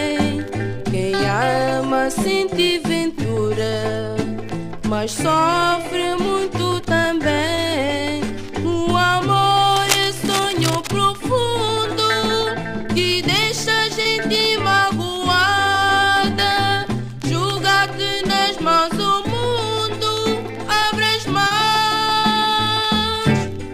quem ama sente ventura mas sofre muito